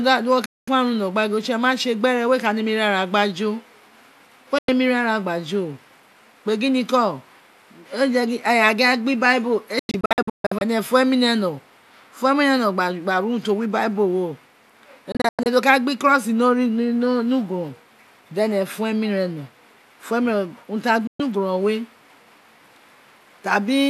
di wo tun onun no gba gin oritse ma tse gbere wee ka nrun ri ara gba fo wee nemi ri ara gha jo kpe gio niko a gin a gbe ibabo ene fun emi ene noi funemi re no gba ri noun ti owi ibaibo we o ene ti o ka gne ikrosi ni origho ighuron dene emi ene no fun emi anin ti a gbe ni ughuron we tabi